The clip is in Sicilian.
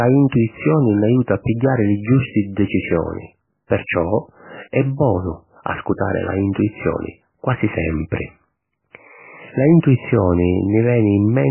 intuizioni n’ajuta a pigghiari li giusti decisioni perciò è bonu ascutari la intuizioni quasi sempri. La intuizioni ni veni in